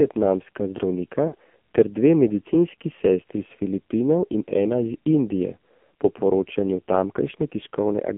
vietnamska zdravnika ter dve medicinski sestri s Filipinov in ena iz Indije, je po poročanju tamkajšnje tiskovne